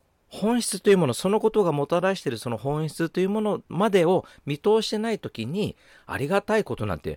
本質というもの、そのことがもたらしているその本質というものまでを見通してないときに、ありがたいことなんて